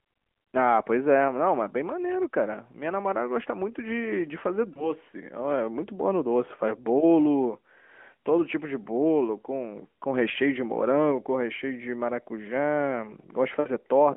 Ah, pois é. Não, mas bem maneiro, cara. Minha namorada gosta muito de, de fazer doce. Ela é muito boa no doce. Faz bolo, todo tipo de bolo, com, com recheio de morango, com recheio de maracujá. Gosta de fazer torta